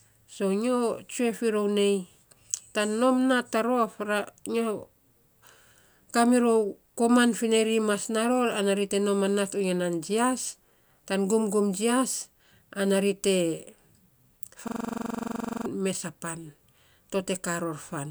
So nyo tsue fi rou nei, tan nom nat a rof kamirou koman fi nei, ri mas naa ror ri te nom a nat unya nan jias, tan gumgum jias, ana ri te mesapan to te kaa ror fan.